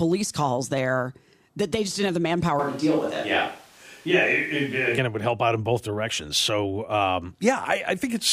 police calls there? That they just didn't have the manpower to deal with it. Yeah. Yeah, it, it, again, it would help out in both directions. So, um, yeah, I, I, think it's